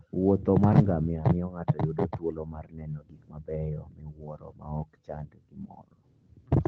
wuoth mar ngamia miyo ng'ato yudo thuolo mar neno gik mabeyo miwuoro maok ochando gimoro.